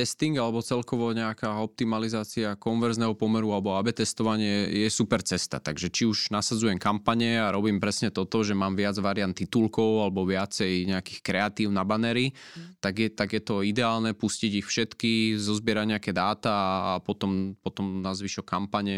testing alebo celkovo nejaká optimalizácia konverzného pomeru alebo AB testovanie je super cesta. Takže či už nasadzujem kampane a robím presne toto, že mám viac variant titulkov alebo viacej nejakých kreatív na banery, mm. tak, je, tak je to ideálne pustiť ich všetky, zozbierať nejaké dáta a potom, potom na zvyšok kampane